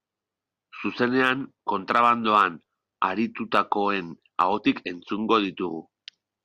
Zuzenean, kontrabandoan aritutakoen ahotik entzungo ditugu.